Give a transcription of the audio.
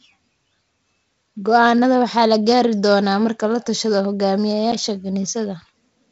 Go'aannada waxaa la gaari doonaa marka la tashado hoggaamiyayasha kiniisadda.